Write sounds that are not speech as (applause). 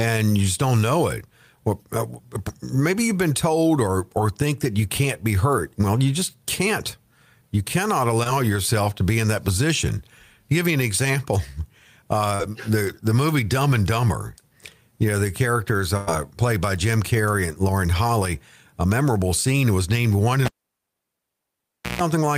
and you just don't know it. Well, uh, maybe you've been told or, or think that you can't be hurt. Well, you just can't. You cannot allow yourself to be in that position. I'll give you an example. (laughs) Uh, the the movie Dumb and Dumber. You know, the characters uh, played by Jim Carrey and Lauren Holly, a memorable scene was named One in something like